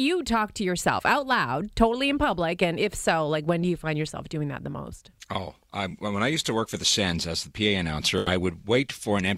you talk to yourself out loud, totally in public? And if so, like, when do you find yourself doing that the most? Oh, I, when I used to work for the Sens as the PA announcer, I would wait for an